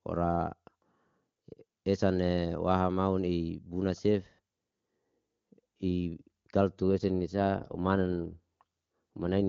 ra esan ne waha maun i buna sef i kaltu wesan ni sa umanan manai i